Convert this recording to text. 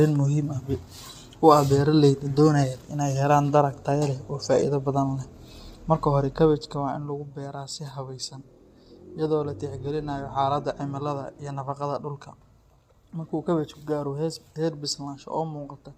arrin muhiim u ah beeraleyda doonaya inay helaan dalag tayo leh oo faa’iido badan leh. Marka hore, kabajka waa in lagu beeraa si habaysan iyadoo la tixgelinayo xaaladda cimilada iyo nafaqada dhulka. Marka uu kabajku gaaro heer bislaansho oo muuqata,